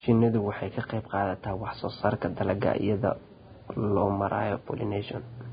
Shinnidu waxay ka qayb qaadataa wax soo saarka dalagga iyada oo loo marayo pollination.